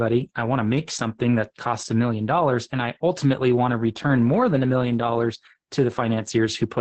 everybody. I want to make something that costs a million dollars. And I ultimately want to return more than a million dollars to the financiers who put